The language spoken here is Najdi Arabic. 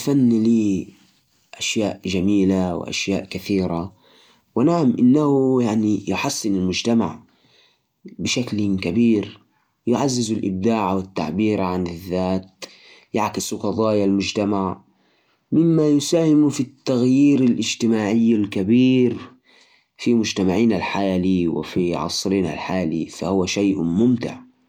كبير في تحسين جودة الحياة